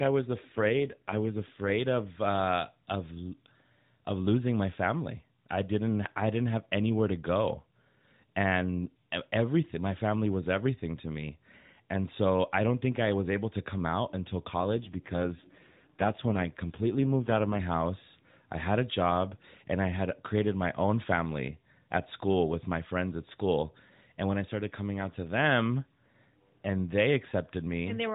I was afraid. I was afraid of uh, of of losing my family. I didn't. I didn't have anywhere to go, and everything. My family was everything to me, and so I don't think I was able to come out until college because that's when I completely moved out of my house. I had a job and I had created my own family at school with my friends at school. And when I started coming out to them, and they accepted me. And they were